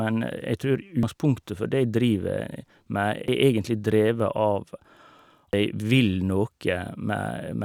Men jeg tror utgangspunktet for det jeg driver med, er egentlig drevet av jeg vil noe med